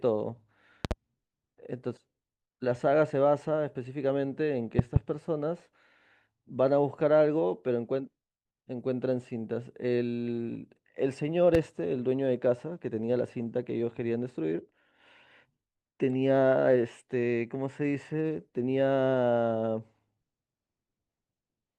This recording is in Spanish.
todo. Entonces, la saga se basa específicamente en que estas personas Van a buscar algo, pero encuent- encuentran cintas. El, el señor este, el dueño de casa, que tenía la cinta que ellos querían destruir, tenía, este, ¿cómo se dice? Tenía...